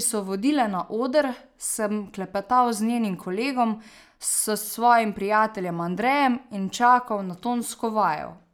so vodile na oder, sem klepetal z njenim kolegom, s svojim prijateljem Andrejem in čakal na tonsko vajo.